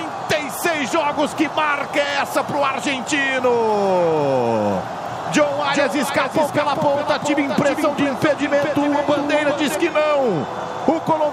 36 jogos. Que marca é essa para o argentino? John Arias escapou pela ponta, tive impressão de impedimento. O Bandeira diz que não. O colombiano